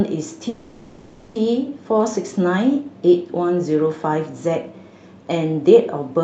is T four six nine eight one zero five Z and date of